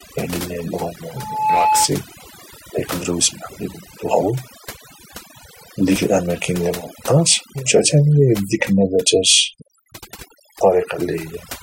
يعني اللي عندهم لاكسي اللي يقدروا يسمحوا لك بالدخول لديك الاماكن اللي مغطاه وتعتني بذيك النباتات بطريقه اللي هي